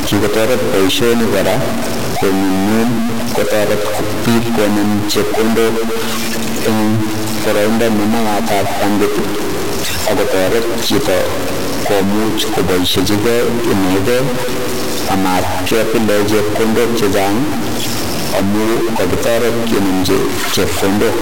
kigotoret boishionik kora konyumyum kotoret biik konem chebkondok eng boroindo nemayatat bangiik, ak kotoret jito komuch koboishiejigein enegen amatketilen chebkondok chejang amun kogitoret kinemji chepkondok.